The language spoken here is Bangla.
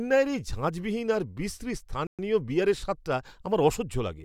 চেন্নাইয়ের এই ঝাঁঝবিহীন আর বিশ্রী স্থানীয় বিয়ারের স্বাদটা আমার অসহ্য লাগে!